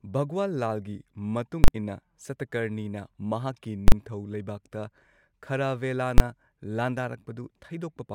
ꯚꯒꯋꯥꯜ ꯂꯥꯜꯒꯤ ꯃꯇꯨꯡ ꯏꯟꯅ ꯁꯇꯀꯔꯅꯤꯅ ꯃꯍꯥꯛꯀꯤ ꯅꯤꯡꯊꯧ ꯂꯩꯕꯥꯛꯇ ꯈꯥꯔꯥꯚꯦꯂꯥꯅ ꯂꯥꯟꯗꯥꯔꯛꯄꯗꯨ ꯊꯩꯗꯣꯛꯄ